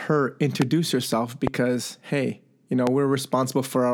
her introduce herself because, hey, you know, we're responsible for our